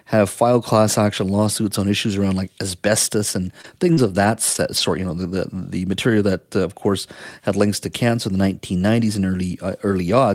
have filed class action lawsuits on issues around like asbestos and things of that sort, you know, the, the, the material that, uh, of course, had links to cancer in the 1990s and early uh, early aughts.